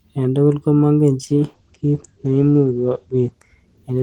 En tugul, komongen chii kit neimuch kobit en